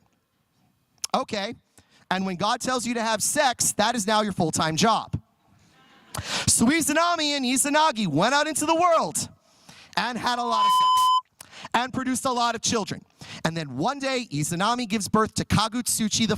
Okay. And when God tells you to have sex, that is now your full time job. So Izanami and Izanagi went out into the world and had a lot of sex and produced a lot of children. And then one day, Izanami gives birth to Kagutsuchi, the